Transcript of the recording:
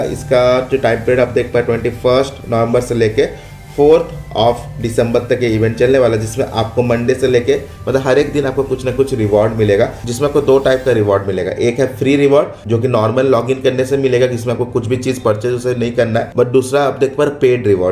है इसका जो टाइम पीरियड आप देख पाए ट्वेंटी फर्स्ट नवंबर से लेके फोर्थ ऑफ दिसंबर तक ये इवेंट चलने वाला है जिसमें आपको मंडे से लेके मतलब हर एक दिन आपको कुछ ना कुछ रिवॉर्ड मिलेगा जिसमें आपको दो टाइप का रिवॉर्ड मिलेगा एक है फ्री रिवॉर्ड जो कि नॉर्मल लॉग इन करने से मिलेगा जिसमें आपको कुछ भी चीज़ परचेज उसे नहीं करना है बट दूसरा आप देख पर पेड रिवॉर्ड